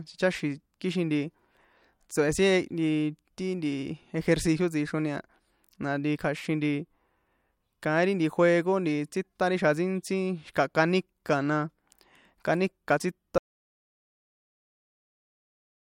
ticháxi̱n kixin nti tso̱hen sin ti nti ejercicio tsixroni a na nti kja̱xin nti kaín ri juego nti tsítan ri xjan ntsíntsí xi̱kaha kaníka̱ na kaníka̱ tsítan